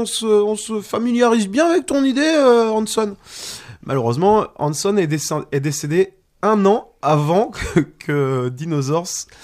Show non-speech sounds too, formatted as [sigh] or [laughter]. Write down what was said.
on se, on se, familiarise bien avec ton idée, euh, Hanson. Malheureusement, Hanson est, décédé un an avant [laughs] que, que Dinosaurs,